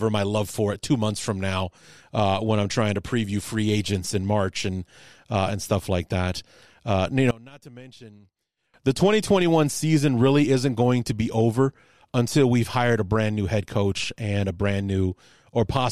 my love for it two months from now uh, when I'm trying to preview free agents in March and, uh, and stuff like that. Uh, you know, not to mention the 2021 season really isn't going to be over until we've hired a brand new head coach and a brand new or